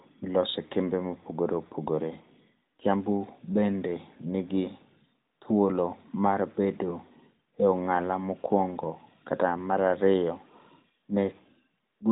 miloso e kembe mopogore opogore. Kiambu bende nigi thuolo mar bedo e ong'ala mokuongo kata mar ariyo ne